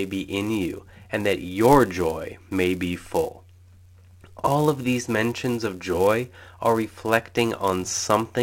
be in you, and that your joy may be full all of these mentions of joy are reflecting on something